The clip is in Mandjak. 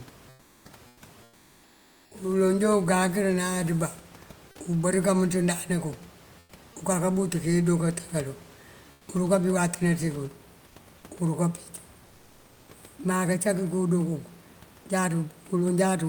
Uloŋ já ungáangërina andëbá ubër kamënţandana kun unkaka bunt keendo kato kaloŋ, urunkabí watëna ţinkël uruka pit. Má kacak wundunk jáaţ, uloŋ jáat